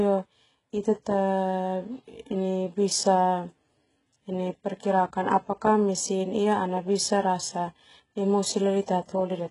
ita ta ini bisa perkirakan apakah mesin ana emosi leo ita do